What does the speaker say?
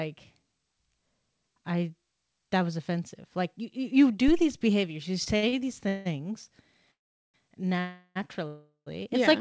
like, I that was offensive. Like you, you do these behaviors, you say these things naturally. It's yeah. like